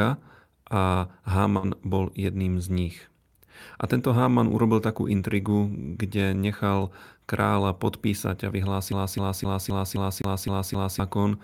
a Haman bol jedným z nich. A tento háman urobil takú intrigu, kde nechal kráľa podpísať a vyhlásiť zákon,